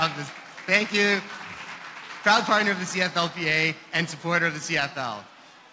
the, thank you, proud partner of the CFLPA and supporter of the CFL.